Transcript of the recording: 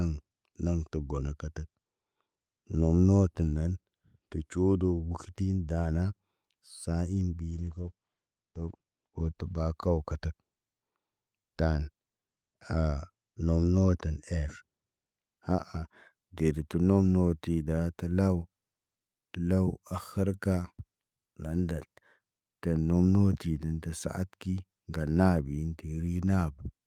naŋg, naŋg tə got na katak. Moŋg mooto nan, tu cuudu mukhtin daana, saa in bii ni ko. To oto baa kao kətək. Taan, ha no nooto ef. Ha- aŋ de tə nom mootida ta law. Law akhar ka, naandal, tə mootid tə dən saat ki, ŋgal naabin ti ri naabu.